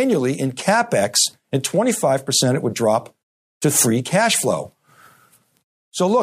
annually in capex, and 25% it would drop to free cash flow. So, look,